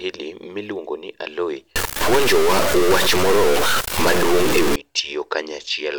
miluongo ni, aloe puonjowa wach moro maduong' e wi tiyo kanyachiel.